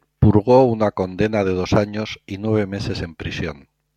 purgó una condena de dos años y nueve meses en prisión.